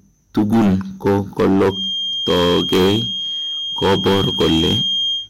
tukul ko koloktokei, kobor kele